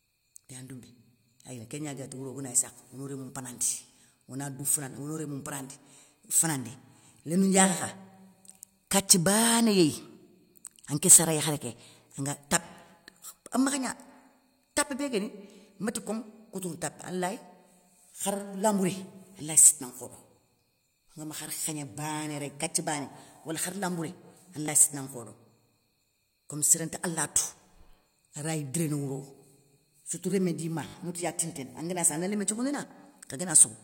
Déna ndoumbé ayi kégna gati wouro ogana gni sakha ono romou mpanandi, ana dou fanandi ono. romou mpanandi, fanandi. Lindou ndiakhé kha, kathi bané yéy, anké sara yakharé ké, anga tap amakha gna tap béguéni, méti com koutourou ntap, alay khar lambouré alay sitina nkhodo, angama khar khégné banétéy, kathi bané wala khar lambouré, alay sitina nkhodo, kom séré nti allah tou, aray diréné wouro, surtou rémé di ma anguetiya tinténi, anganassa an na lémé nthiokhoundina, khagana sokhou